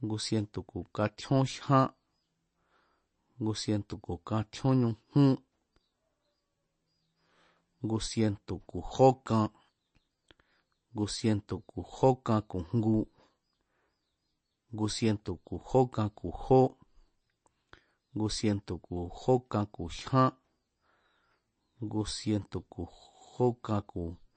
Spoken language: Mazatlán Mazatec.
ngu sientu̱ ku̱ katjíón jyán, ngu sientu̱ ku̱ katjíó ñujún, ngu sinetu̱ ku̱ jókan, ngu sientu̱ ku̱ jókan ku̱ ngu, ngu sientu̱ ku̱ jókan ku̱ jó, ngu sientu̱ ku̱ jókan ku̱ jyan, ngu sientu̱ ku̱ jókan ku̱